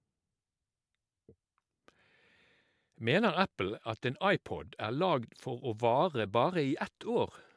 - Mener Apple at en iPod er lagd for å vare bare i ett år?